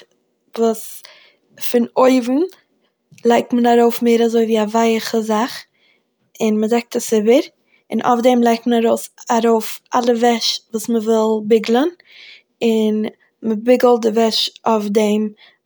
וואס פון אויבען לייגט מען ארויף מער אזויווי א ווייעכע זאך און מ'דעקט עס איבער, און אויף דעם לייגט מען ארויס- ארויף אלע וועש וואס מ'וויל ביגלען, און מ'ביגלט די וועש אויף דעם.